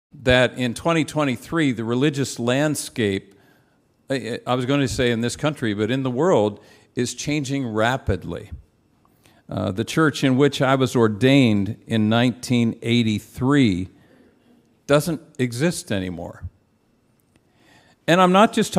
that in 2023, the religious landscape, I was going to say in this country, but in the world, is changing rapidly. Uh, the church in which I was ordained in 1983 doesn't exist anymore. And I'm not just